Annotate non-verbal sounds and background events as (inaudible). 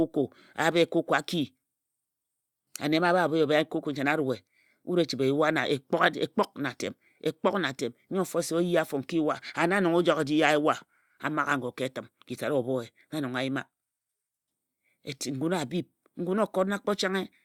koko a ki. ane mma a bha bhee koko nchane a rue. wut e chibhe e yua e kpok na atem. e kpok na atem. nnyo mfo se o ye afo n ki yue wa. (unintelligible) an na nong o jak o ji ye yea yue wa. a maghe ago ka etim. nji tat o bhoe. na nong a yima. ngun a bhip ngun okot na kpo changhe.